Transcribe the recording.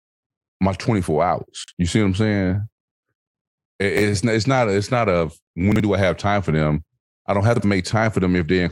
my 24 hours. You see what I'm saying? It's not, it's not, it's not a when do I have time for them? I don't have to make time for them if they're